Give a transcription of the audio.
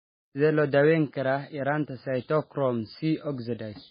Sidee loo daweyn karaa yaraanta cytochrome C oxidase?